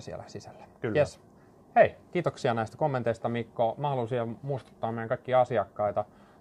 siellä sisällä. Kyllä. Yes. Hei, kiitoksia näistä kommenteista Mikko. Mä haluaisin muistuttaa meidän kaikki asiakkaita.